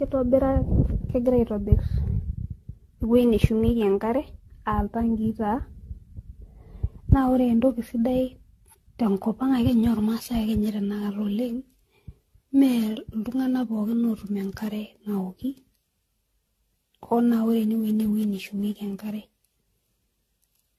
kegirae aaitobirr eweujii neshumiekii enkaree aaa ilntangii naa oree entokii sidai tonkop ang ooo masae tanabata oleng mee ilntunganak pookin ootum enkare naoki hoo naa oree ene naa eweujii neshumiekii enkare